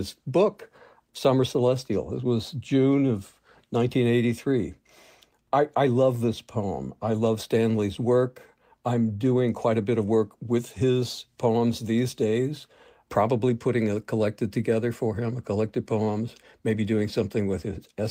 his book, Summer Celestial. It was June of 1983. I, I love this poem. I love Stanley's work. I'm doing quite a bit of work with his poems these days, probably putting a collected together for him, a collected poems, maybe doing something with his